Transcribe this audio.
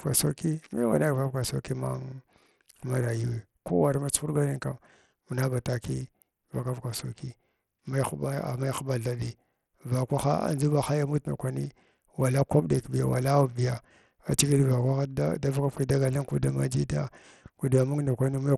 vaka sankiyi, maiy wanai kivaka va sanki man marayuw ko war ma chuhurgan kam mana ba takii vaka vaka sanki mai agh mai huɓa thaɗi vakwaha vakwaha andʒu ba haya amun ndakwani wala kwaɓ ɗek biyo walawbysa a chiyit vakwah ada vaka vaka ko dagal da ma jidda ko dama ko aɗa mai